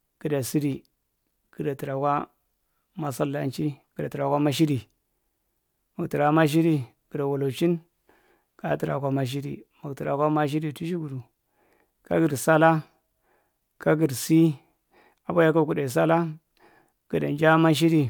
guda sudi guda traa’ kwaa masallachi guda trakwa mashidi mug tra’kwa mashidi gaa’trakwa mashidi guda wolochin gaa’trakwa mashidi’a muk tra’kwa mashidi mug tra- kwa mashidi mugtrakwa mashidi guda wolochin tishukudu kig’gir salla kig’gir see abwa’hiya ki’gir salla guda jaa’kwa mashidi